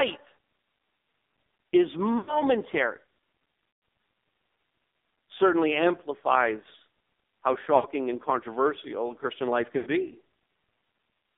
is momentary, certainly amplifies how shocking and controversial Christian life can be.